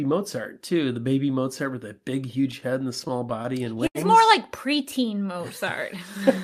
Mozart too. The baby Mozart with a big, huge head and the small body and wings. He's more like preteen Mozart.